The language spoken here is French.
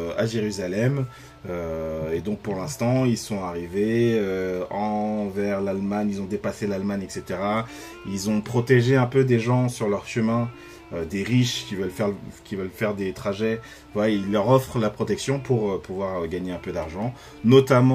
à Jérusalem. Euh, et donc pour l'instant, ils sont arrivés euh, envers l'Allemagne, ils ont dépassé l'Allemagne, etc. Ils ont protégé un peu des gens sur leur chemin, euh, des riches qui veulent faire, qui veulent faire des trajets. ils leur offrent la protection pour pouvoir gagner un peu d'argent, notamment